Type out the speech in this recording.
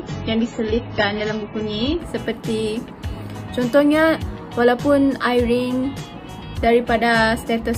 yang diselitkan dalam buku ni seperti contohnya walaupun Irene daripada status